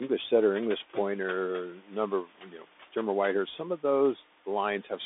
English Setter, English Pointer, number you know German Wirehairs, some of those lines have